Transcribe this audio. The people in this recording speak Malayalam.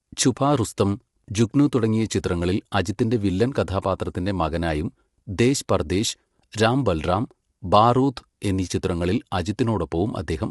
ഛുപാ റുസ്തം, ജുഗ്നു തുടങ്ങിയ ചിത്രങ്ങളിൽ അജിത്തിൻ്റെ വില്ലൻ കഥാപാത്രത്തിൻ്റെ മകനായും ദേശ് പർദേശ്, രാം ബൽറാം, ബാറൂദ് എന്നീ ചിത്രങ്ങളിൽ അജിത്തിനോടൊപ്പവും അദ്ദേഹം